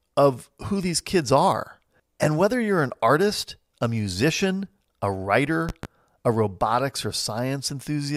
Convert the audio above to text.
of who these kids are. And whether you're an artist, a musician, a writer, a robotics or science enthusiast,